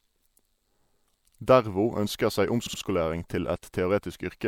Dervo ønsker seg omskolering til et teoretisk yrke.